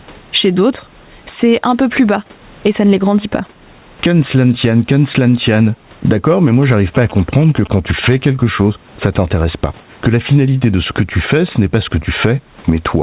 Chez d'autres, c'est un peu plus bas, et ça ne les grandit pas. Qu'à cela ne tienne, cela D'accord, mais moi j'arrive pas à comprendre que quand tu fais quelque chose, ça t'intéresse pas. Que la finalité de ce que tu fais, ce n'est pas ce que tu fais, mais toi.